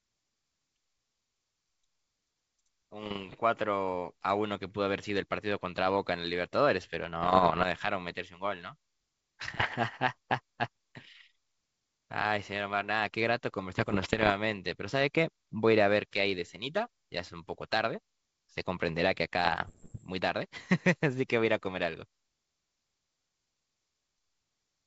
Un cuatro a uno que pudo haber sido el partido contra Boca en el Libertadores, pero no, no dejaron meterse un gol, ¿no? Ay, señor Marnada, qué grato conversar con usted nuevamente. Pero ¿sabe qué? Voy a ir a ver qué hay de cenita. Ya es un poco tarde. Se comprenderá que acá muy tarde. Así que voy a ir a comer algo.